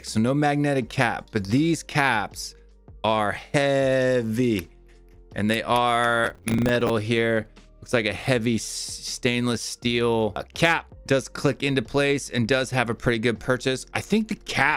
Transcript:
so no magnetic cap, but these caps are heavy and they are metal here. Looks like a heavy stainless steel a uh, cap does click into place and does have a pretty good purchase. I think the cap